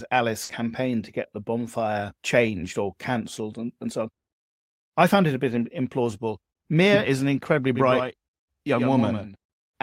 Alice campaign to get the bonfire changed or cancelled and, and so on. I found it a bit implausible. Mia hmm. is an incredibly bright young woman,